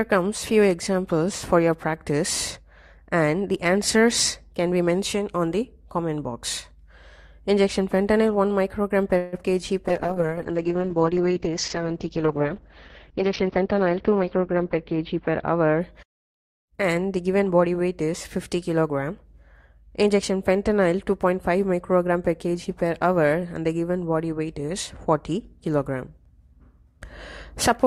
comes few examples for your practice and the answers can be mentioned on the comment box. Injection fentanyl 1 microgram per kg per hour and the given body weight is 70 kilogram. Injection fentanyl 2 microgram per kg per hour and the given body weight is 50 kilogram. Injection fentanyl 2.5 microgram per kg per hour and the given body weight is 40 kilogram.